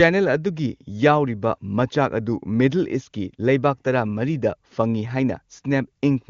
channel ꯑꯗꯨꯒꯤ ꯌꯥꯎꯔꯤꯕ ꯃꯆꯥꯛ ꯑꯗꯨ ꯃꯤꯗꯜ ꯏꯁꯠꯀꯤ ꯂꯩꯕꯥꯛ ꯇꯔꯥꯃꯔꯤꯗ ꯐꯪꯏ ꯍꯥꯏꯅ ꯁ꯭ꯅꯦꯞ ꯢꯪꯛꯅ